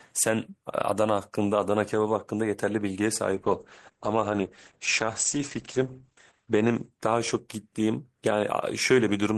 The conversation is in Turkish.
sen Adana hakkında, Adana kebabı hakkında yeterli bilgiye sahip ol. Ama hani şahsi fikrim benim daha çok gittiğim yani a- şöyle bir durum